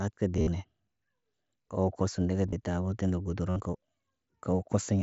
saat kə dene. Woo koso ndege de tabo tə nduguduruŋg ku, ko koseɲa